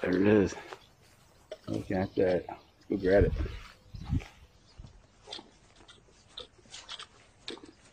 there it is. Look at that. go grab it.